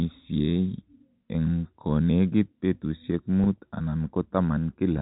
kwomisie en konegit betusiek muut anan kotaman kila